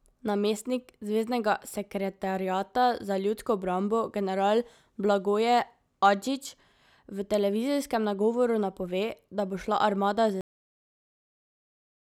Namestnik zveznega sekretariata za ljudsko obrambo, general Blagoje Adžić, v televizijskem nagovoru napove, da bo šla armada z